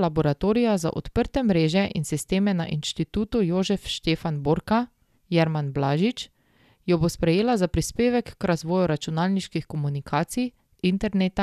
laboratorija za odprte mreže in sisteme na Institutu Jožef Stefan Borka Jerman Blažič jo bo prejela za prispevek k razvoju računalniških komunikacij, interneta